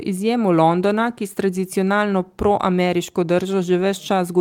izjemo Londona, ki s tradicionalno proameriško držo že ves čas